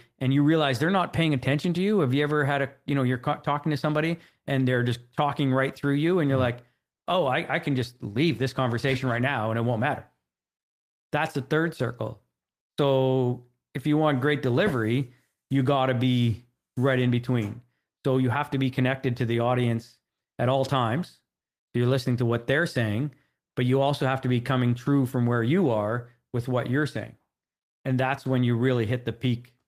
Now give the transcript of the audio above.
and you realize they're not paying attention to you, have you ever had a, you know, you're talking to somebody and they're just talking right through you and you're mm. like, oh, I, I can just leave this conversation right now and it won't matter. That's the third circle. So if you want great delivery, you got to be right in between. So you have to be connected to the audience at all times. You're listening to what they're saying, but you also have to be coming true from where you are with what you're saying. And that's when you really hit the peak